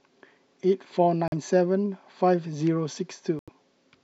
eight four nine seven five zero six two